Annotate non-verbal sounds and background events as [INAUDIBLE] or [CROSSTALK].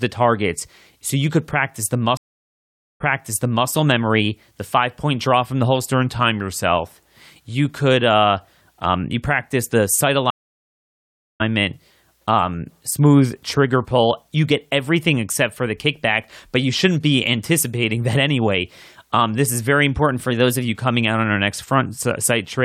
the targets. So you could practice the muscle memory, the five point draw from the holster and time yourself. You could, uh, um, you practice the sight alignment, alignment um, smooth trigger pull. You get everything except for the kickback, but you shouldn't be anticipating [LAUGHS] that anyway. Um, this is very important for those of you coming out on our next front sight trip.